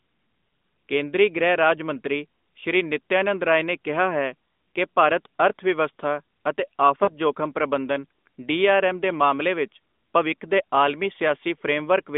ਕੇਂਦਰੀ ਗ੍ਰਹਿ ਰਾਜ ਮੰਤਰੀ, ਸ਼੍ਰੀ ਨਿਤਯਾਨੰਦ ਰਾਇ ਨੇ ਕਿਹਾ ਹੈ ਕਿ ਭਾਰਤ ਅਰਥਵਿਵਸਥਾ ਅਤੇ ਆਫ਼ਤ ਜੋਖਮ ਪ੍ਰਬੰਧਨ ਡੀਆਰਐਮ ਦੇ ਮਾਮਲੇ ਵਿੱਚ ਭਵਿੱਖ ਦੇ ਆਲਮੀ ਸਿਆਸੀ ਫ਼੍ਰੇਮਵਰਕ